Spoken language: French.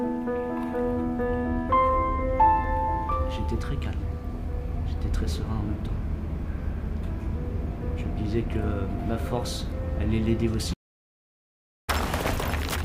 j'étais très calme. J'étais très serein en même temps. Je me disais que ma force elle allait l'aider aussi.